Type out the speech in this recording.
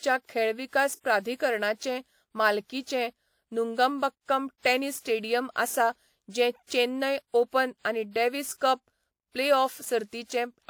खेळ विकास प्राधिकरणाचे मालकीचें नुंगंबक्कम टेनिस स्टेडियम आसा जें चेन्नई ओपन आनी डेव्हिस कप प्लेऑफ सर्तींचें